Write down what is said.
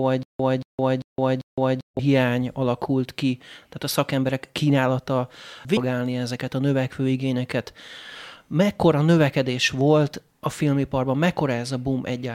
hogy hiány alakult ki, tehát a szakemberek kínálata kiszolgálni ezeket a növekvő igényeket. Mekkora növekedés volt a filmiparban, mekkora ez a boom